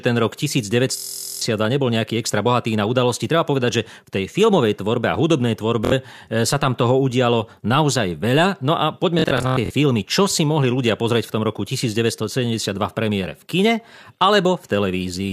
ten rok 1970 nebol nejaký extra bohatý na udalosti, treba povedať, že v tej filmovej tvorbe a hudobnej tvorbe e, sa tam toho udialo naozaj veľa. No a poďme teraz na tie filmy. Čo si mohli ľudia pozrieť v tom roku 1972 v premiére v kine alebo v televízii?